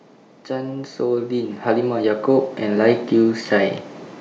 Chan Sow Lin Halimah Yacob and Lai Kew Chai